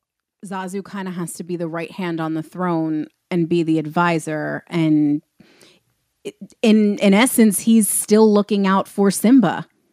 Zazu kind of has to be the right hand on the throne and be the advisor. And in, in essence, he's still looking out for Simba.